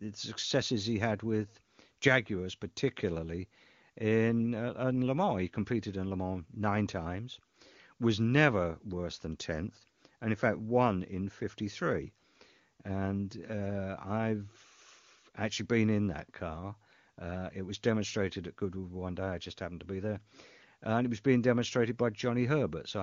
successes he had with Jaguars, particularly in, uh, in Le Mans. He competed in Le Mans nine times, was never worse than 10th, and in fact won in 53. And uh, I've actually been in that car. Uh, it was demonstrated at Goodwood one day. I just happened to be there. And it was being demonstrated by Johnny Herbert. So